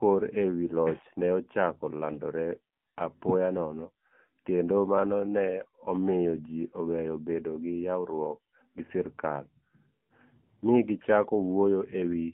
okor e wi loch ne ochako landore apoya nono, kendo mano ne omiyo ji oweyo bedo gi ywaruok gi sirkal, mi gichako wuoyo e wi